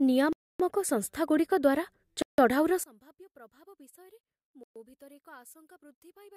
ନିୟାମକ ସଂସ୍ଥାଗୁଡ଼ିକ ଦ୍ୱାରା ଚଢ଼ାଉର ସମ୍ଭାବ୍ୟ ପ୍ରଭାବ ବିଷୟରେ ମୋ ଭିତରେ ଏକ ଆଶଙ୍କା ବୃଦ୍ଧି ପାଇବାରେ